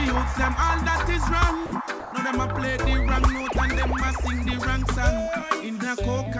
I sing the wrong song in the cocando